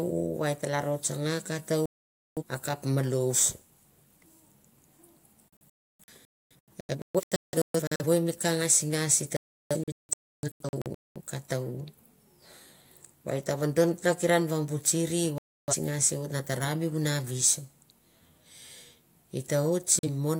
u, ka ta- uva e ta vadon va evoi mi ka ngasingas va e ta oit ta tsanga mi ta u ka ta- u va e ta vadon tlakiran va bu tsiri ngasingas a voit na tara mi vuna veuso, eta oit sim